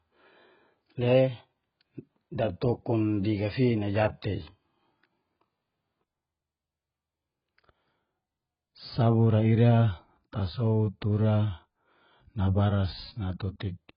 Le datokun digafin a jatei. Sabur ra ira, tasow tura nabaras natotik